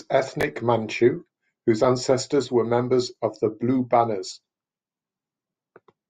an ethnic Manchu whose ancestors were members of the Blue Banners.